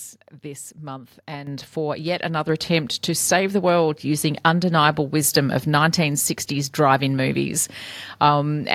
this month and for yet another attempt to save the world using undeniable wisdom of 1960s drive in movies. Um,